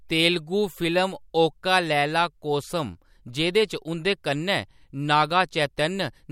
Telugu film Oka Laila Kosam जेह्‌‌‌दे च उंʼदे कन्नै नागा चैतन्य